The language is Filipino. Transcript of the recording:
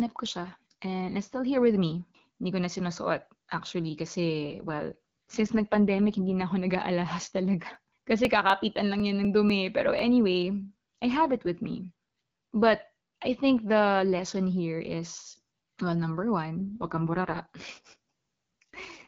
ko siya and still here with me. Hindi ko na sinusuot actually kasi, well, since nag-pandemic, hindi na ako nag-aalahas talaga. Kasi kakapitan lang yan ng dumi. Pero anyway, I have it with me. But I think the lesson here is, well, number one, wag kang burara.